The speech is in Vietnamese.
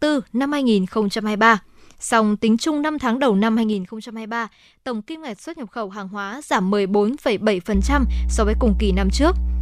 4 năm 2023 Song tính chung 5 tháng đầu năm 2023, tổng kim ngạch xuất nhập khẩu hàng hóa giảm 14,7% so với cùng kỳ năm trước.